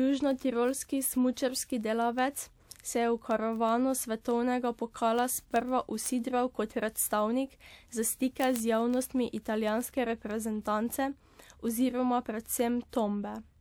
Južnotirolski smučarski delavec se je v karavano svetovnega pokala sprva usidral kot predstavnik za stike z javnostmi italijanske reprezentance oziroma predvsem Tombe.